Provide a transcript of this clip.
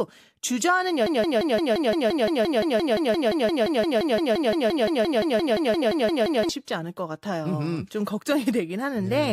주저하는 쉽지 않을 것 같아요. 음흠. 좀 걱정이 되긴 하는데